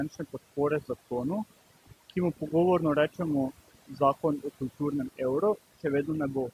podpore zakonu, ki mu pogovorno rečemo zakon o kulturnem evru, še vedno ne bo.